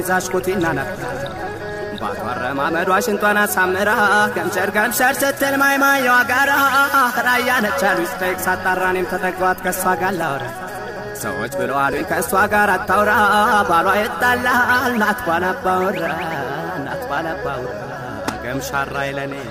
ይዛ ሽኩቲና ናት አባቷ አረማመዷ ሽንቷን አሳምራ ገምሸር ገምሸር ስትል ማይ ማየዋ ጋራ ራያ ነች አሉኝ ስጠይቅ ሳጣራ እኔም ተጠጋኋት ከእሷ ጋር ላውራ ሰዎች ብሎ አሉኝ ከእሷ ጋር አታውራ ባሏ የጣላል ናት ባላባውራ ናት ባላባውራ ገምሻራ ይለኔ